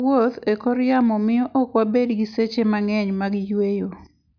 wuoth e kor yamo miyo ok wabed gi seche mang'eny mag yueyo.